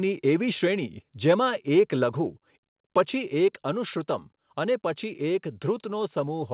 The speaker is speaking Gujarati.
એવી શ્રેણી જેમાં એક લઘુ, પછી એક અનુશ્રુતમ અને પછી એક ધૃતનો સમૂહ